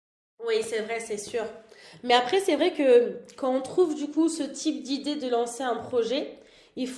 Oui, c'est vrai, c'est sûr. Mais après, c'est vrai que quand on trouve du coup ce type d'idée de lancer un projet, il